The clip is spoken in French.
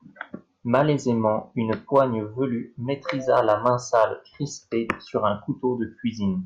Malaisément une poigne velue maîtrisa la main sale crispée sur un couteau de cuisine.